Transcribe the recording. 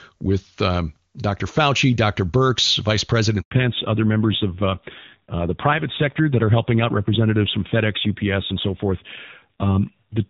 with um, Dr. Fauci, Dr. Birx, Vice President Pence, other members of uh, uh, the private sector that are helping out, representatives from FedEx, UPS, and so forth. Um, the